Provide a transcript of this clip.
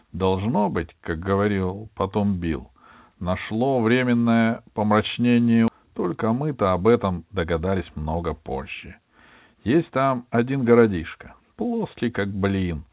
Должно быть, как говорил потом Билл, нашло временное помрачнение только мы-то об этом догадались много позже. Есть там один городишко, плоский как блин,